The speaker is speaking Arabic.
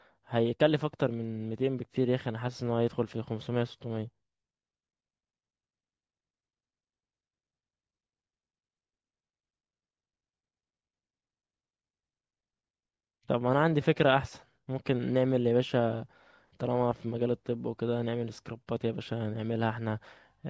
هيكلف اكتر من 200 بكتير يا اخي انا حاسس ان هو هيدخل في 500 600 طب ما انا عندي فكرة احسن ممكن نعمل يا باشا طالما في مجال الطب وكده نعمل سكرابات يا باشا نعملها احنا